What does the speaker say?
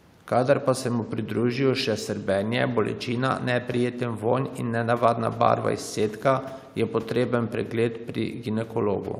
Kadar pa se mu pridružijo še srbenje, bolečina, neprijeten vonj in nenavadna barva izcedka, je potreben pregled pri ginekologu.